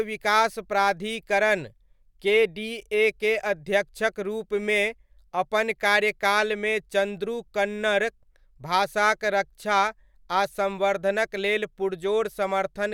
विकास प्राधिकरण, केडीए के अध्यक्षक रूपमे, अपन कार्यकालमे चन्द्रू कन्नड़ भाषाक रक्षा आ सम्वर्धनक लेल पुरजोर समर्थन